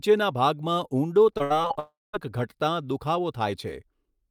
નીચેના ભાગમાં ઊંડો તણાવ અચાનક ઘટતાં દુખાવો થાય છે.